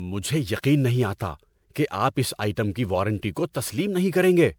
مجھے یقین نہیں آتا کہ آپ اس آئٹم کی وارنٹی کو تسلیم نہیں کریں گے۔